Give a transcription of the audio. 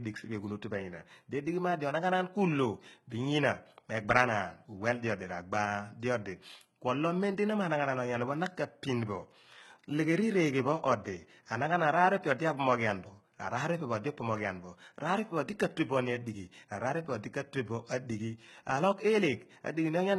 pooloo ghoo tu pho nyina di edighi maar di onagha naan kuulo biin nyina megba ra naan uweehe lo di r'agba nio di kuelo memdi na ma anaghaan enyanipho na ka phin bo lhegheri r'eeghe pho odi anaghanaan r'aar pho ipe odi a pho moghian bo r'aar pho ipe odi upomoghian bo, r'aar pho ipe odi ka tue bo adi ghi ra raar pho ipe odi ka tue bo adighin aloogh eeleegh mo adighi ni onyaani